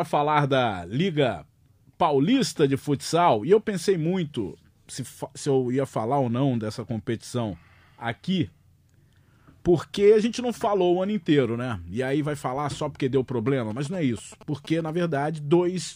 a falar da Liga Paulista de Futsal. E eu pensei muito se, se eu ia falar ou não dessa competição aqui, porque a gente não falou o ano inteiro, né? E aí vai falar só porque deu problema, mas não é isso. Porque, na verdade, dois